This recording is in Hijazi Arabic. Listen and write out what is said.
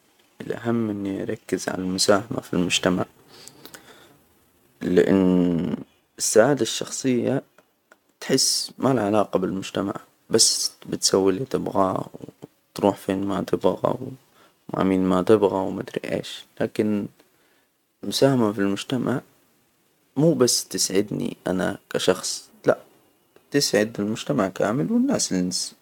الأهم إني أركز على المساهمة في المجتمع، لأن السعادة الشخصية تحس مالها علاقة بالمجتمع، بس بتسوي اللي تبغاه و تروح فين ما تبغى، و مع مين ما تبغى. و مدري إيش. لكن المساهمة في المجتمع مو بس تسعدني أنا كشخص لأ ، تسعد المجتمع كامل، والناس إللي نس-